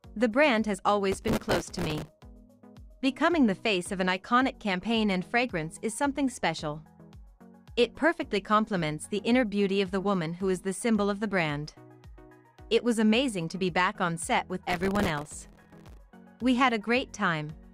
The brand has always been close to me. Becoming the face of an iconic campaign and fragrance is something special. It perfectly complements the inner beauty of the woman who is the symbol of the brand. It was amazing to be back on set with everyone else. We had a great time,